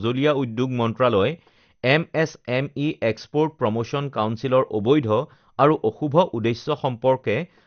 মঁজলীয়া উদ্যোগ মন্ত্ৰালয়, MSME export promotion কাউন্সিলৰ অবৈধ আৰু অশুভ উদ্দেশ্য সম্পৰ্কে